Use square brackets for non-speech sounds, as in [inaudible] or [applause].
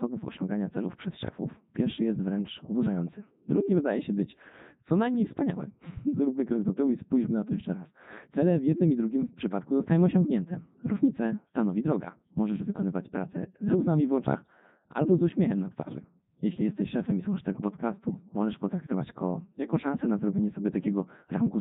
osiągania celów przez szefów, pierwszy jest wręcz oburzający, drugi wydaje się być co najmniej wspaniały. [laughs] Zróbmy krok do tyłu i spójrzmy na to jeszcze raz. Cele w jednym i drugim przypadku zostają osiągnięte. Różnica stanowi droga. Możesz wykonywać pracę ze łzami w oczach albo z uśmiechem na twarzy. Jeśli jesteś szefem i słuchasz tego podcastu, możesz potraktować go jako szansę na zrobienie sobie takiego rachunku